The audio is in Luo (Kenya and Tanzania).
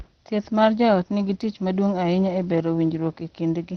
Thieth mar joot nigi tich maduong’ ahinya e bero winjruok e kindgi